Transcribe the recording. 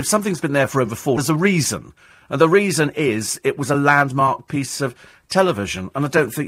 if something's been there for over 40 there's a reason. And the reason is it was a landmark piece of television. And I don't think